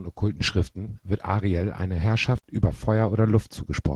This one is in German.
okkulten Schriften wird Ariel eine Herrschaft über Feuer oder Luft zugesprochen.